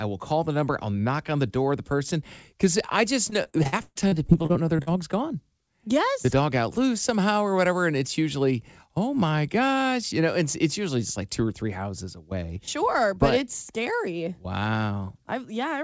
I will call the number. I'll knock on the door of the person because I just know half the time that people don't know their dog's gone. Yes. The dog out loose somehow or whatever. And it's usually, oh my gosh, you know, it's, it's usually just like two or three houses away. Sure, but, but it's scary. Wow. I Yeah, I